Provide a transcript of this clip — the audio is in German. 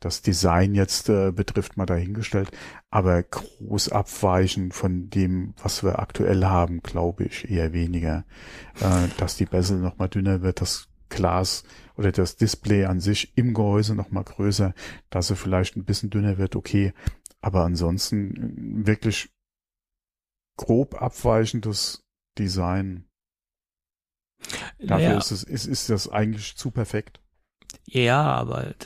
das Design jetzt äh, betrifft, mal dahingestellt. Aber groß abweichen von dem, was wir aktuell haben, glaube ich, eher weniger. Äh, dass die Bessel nochmal dünner wird, das Glas oder das Display an sich im Gehäuse nochmal größer, dass er vielleicht ein bisschen dünner wird, okay. Aber ansonsten äh, wirklich grob abweichendes Design. Dafür ja. ist es, ist, ist das eigentlich zu perfekt. Ja, aber